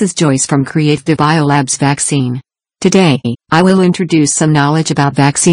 is Joyce from Creative Biolabs Vaccine. Today, I will introduce some knowledge about vaccine